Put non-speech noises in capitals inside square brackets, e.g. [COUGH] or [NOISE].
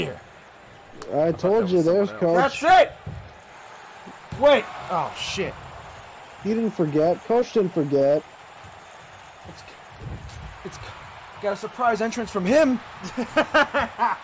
here. I, I told you, there's Coach. That's it! Wait! Oh, shit. He didn't forget. Coach didn't forget. It's, it's got a surprise entrance from him. [LAUGHS]